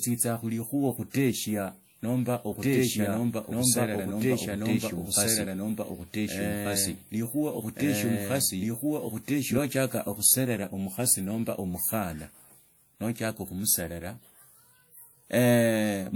tsitsanga khulikhuha okhuteshia nomba okhutesia nomba okhutesha mukhasi likhukha okhutesha omukhasi lwa otsiaka okhuselela omukhasi nomba omukhana nochiaka khumuserera